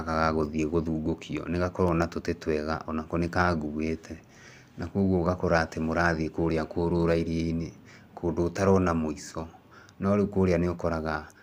ga gũthiĩ gũthungũkio, nĩ gakoragwo na tũtĩ twega, onako nĩ kanguĩte. Na koguo ũgakora atĩ mũrathiĩ kũũrĩa kũrũra iria-inĩ, kũndũ ũtarona mũico. Na rĩu kũũrĩa nĩ ũkoraga,